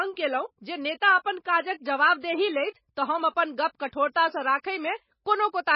माँग कयलहुँ जे नेता अपन काजक जवाबदेही लेथि तऽ हम अपन गप कठोरतासँ रखैमे कोनो कोताही